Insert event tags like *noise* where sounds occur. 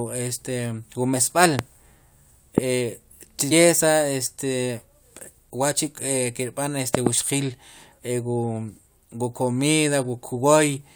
este wu mwsb'al e limpieza este wa'chi *hesitation* ki'rb'an este wxqiil e wu komiid wu kwooy